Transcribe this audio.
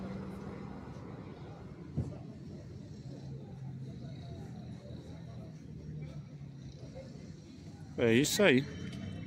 É isso aí.